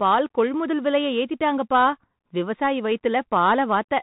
பால் கொள்முதல் விலைய ஏத்திடாங்கப்பா! விவாசயி வயித்தில பால வாத்த‌!